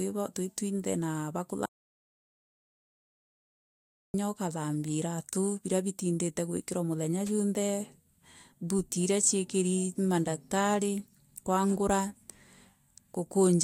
twinthe na bakûthambia otonya ûkathambia iratû bira bûtindire gûkirwa mûthenya jûthe. mbaiti iva ciekiri mandaktari, kûangûra, gûkûrûja